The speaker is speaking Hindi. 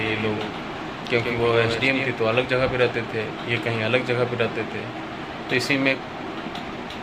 थे ये लोग क्योंकि वो एस थी तो अलग जगह पे रहते थे ये कहीं अलग जगह पे रहते थे तो इसी में